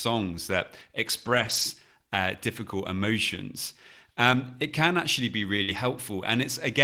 songs that express uh, difficult emotions, um, it can actually be really helpful. And it's